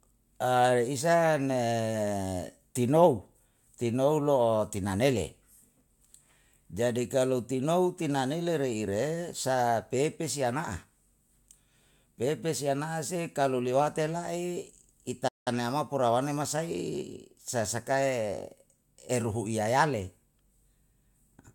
Ae isa ne tino, tino no'o tinanele. Jadi kali tinou tinanele reire, sapepesi ana'a, pepesi ana'a se kalu lewate la'e itaneyama purawanamasai sasakae eruhu iyayale.